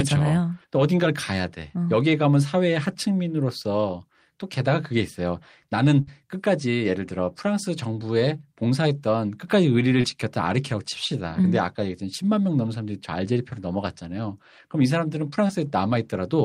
그쵸? 거잖아요. 또 어딘가를 가야 돼. 어. 여기에 가면 사회의 하층민으로서 또 게다가 그게 있어요. 나는 끝까지 예를 들어 프랑스 정부에 봉사했던 끝까지 의리를 지켰던 아르케라고 칩시다. 음. 근데 음. 아까 얘기했던 10만 명 넘는 사람들이 저 알제리 표로 넘어갔잖아요. 그럼 이 사람들은 프랑스에 남아 있더라도